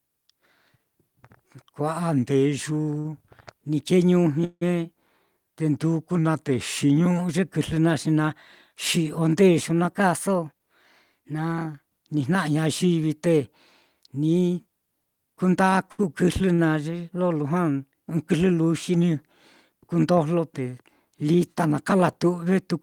kua'a-a ndeyu ni kee ñujñe te nduku naá na xiñu'u ye kɨjlɨ naá, xi na xi'yo ndeyu naá kaaso, na nijna'a ñayivi te ni kú ndaku kɨjlɨ naá, ye lo lujua ni ɨ́ɨ́n kɨjlɨ luxi ni kuu ndojlo, te lita naá kala tu've tuku